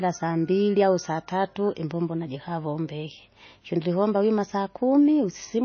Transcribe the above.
sambili au satatu imbombo najikavombeke, kyondilivomba wima sakumi sakumi! usisimuka